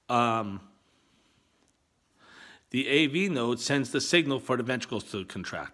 um, the AV node sends the signal for the ventricles to contract.